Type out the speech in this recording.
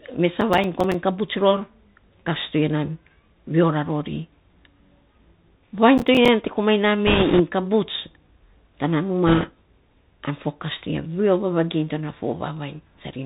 mes a vainy komainy kabuts ror ka to ya nan voo ra ro ri. Vainy to ya nan te komainy name iny kabuts tana numa an fo kas to ya veo vavageiny to ma fo vavainy san ro